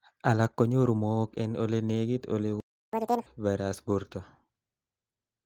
alak konyoru mook en olenegit olekochuten virus borto